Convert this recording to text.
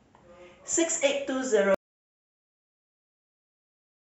six eight two zero